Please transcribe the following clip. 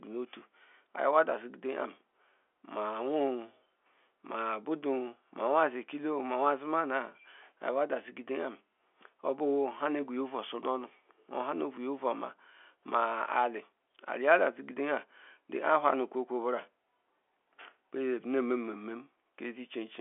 gide no otu. ma ahu ma aioiya zi budu awiya dazigide em obunha nogwuya ouu osomonu onu gweya ouu oma na ali ah awhair nu kwo kwo bezi ne me bmem nmem ziejie ejic